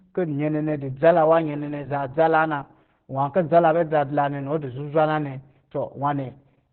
kɔ̄ nyɛ nnɛ dɔ̄ dza la wa nyɛ nɛ nɛ azaa dza la na. Nwá kɔ̄ dza la bɛ da dɔ̄ la nɛ inɔ tɔ̄ zuzwa na nɛ, nwá nɛ